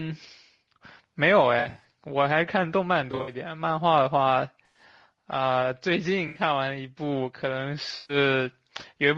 没有哎，我还看动漫多一点，漫画的话，啊、最近看完一部，可能是有一